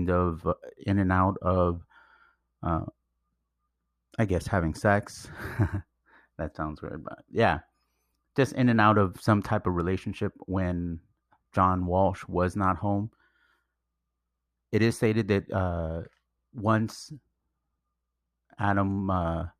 of uh, in and out of, uh, I guess, having sex. that sounds weird, but yeah, just in and out of some type of relationship when John Walsh was not home. It is stated that uh, once Adam uh,